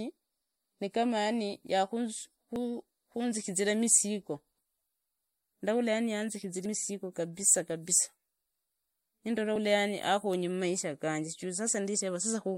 yani yakhanzukhira misigo, ndahula hanzikhizire misigo kabisa kabisa, nindola akhenyi khumaisha ganje shichira nditeraa juu sasa